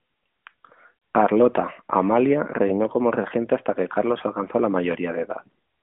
Carlota Amalia, reinó como regente hasta que Carlos alcanzó la mayoría de edad.